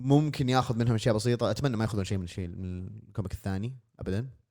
ممكن ياخذ منهم اشياء بسيطه اتمنى ما ياخذون شيء من الشيء من الكوميك الثاني ابدا